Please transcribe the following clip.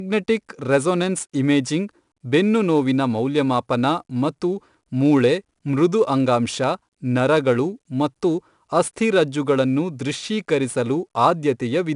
magnetic resonance imaging ಬೆನ್ನುನೋವಿನ ಮೌಲ್ಯಮಾಪನ ಮತ್ತು ಮೂಳೆ, ಮೃದು ಅಂಗಾಂಶ, ನರಗಳು ಮತ್ತು ಅಸ್ಥಿರಜ್ಜುಗಳನ್ನು ದೃಶ್ಯೀಕರಿಸಲು ಆದ್ಯತೆಯ